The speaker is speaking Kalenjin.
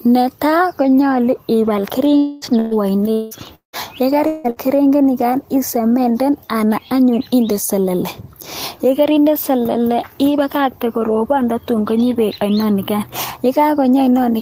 Netai konyolu ibal keringet neu ainet, yekaibal keringet nekai isemenden ana anyun inde selele. yekerinde selele ipakach yekorobon nda tuun konyi peek aino nekai . yekakonyi aino